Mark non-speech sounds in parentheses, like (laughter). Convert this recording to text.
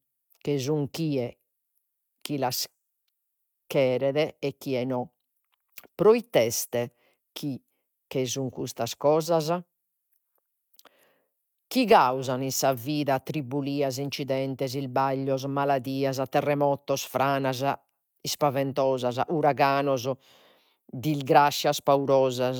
che sun chie chi (hesitation) las cheret e chie no. Proite est chi (hesitation) che sun custas cosas, chi causan in sa vida. (unintelligible) Incidentes, isbaglios, maladias, terremotos, franas ispaventosas. Uraganos, dilgrassias paurosas,